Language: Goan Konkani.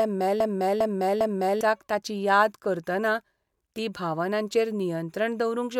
ताची याद करतना ती भावनांचेर नियंत्रण दवरूंक